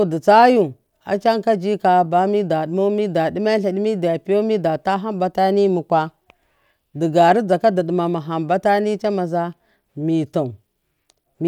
di tsayu acan kajika bamida dumau mida ɗima lyadi mida piyau mida ta hamba tani mukwa chiga rijaka du duma hamtani chamaza mitau